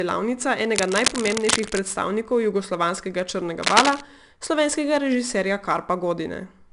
delavnica enega najpomembnejših predstavnikov jugoslovanskega črnega vala, slovenskega režiserja Karpa Godine.